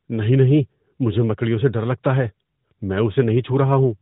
نہیں نہیں! مجھے مکڑیوں سے ڈر لگتا ہے۔ میں اسے نہیں چھو رہا ہوں۔